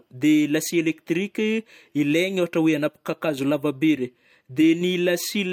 de lasy éléctrique ilaigny ôhatra oe anapka kakazo lavabe regny de ny lasy